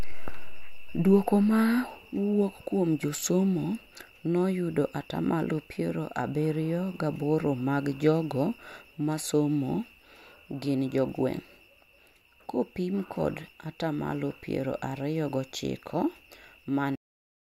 duoko mawuok kuom josomo noyudo atamalo piero abirio gaboro mag jogo masomo gin jogweng(kopim kod atamalo piero ariyo gochikoman